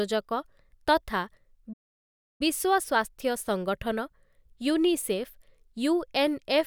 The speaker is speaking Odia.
ସଂଯୋଜକ ତଥା ବିଶ୍ୱ ସ୍ୱାସ୍ଥ୍ୟ ସଂଗଠନ, ୟୁନିସେଫ୍, ୟୁଏନ୍ଏଫ୍‌ପିଓ,